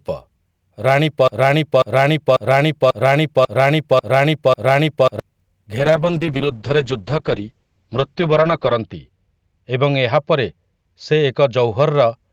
ରାଣୀ ଘେରାବନ୍ଦୀ ବିରୁଦ୍ଧରେ ଯୁଦ୍ଧ କରି ମୃତ୍ୟୁ ବରଣ କରନ୍ତି ଏବଂ ଏହାପରେ ସେ ଏକ ଜୌହର୍‌ର